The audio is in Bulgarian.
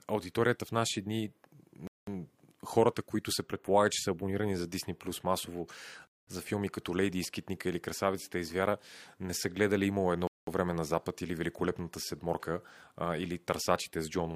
аудиторията в наши дни хората, които се предполага, че са абонирани за Disney Plus масово за филми като Лейди и Скитника или Красавицата и Звяра, не са гледали имало едно време на Запад или Великолепната седморка а, или Търсачите с Джон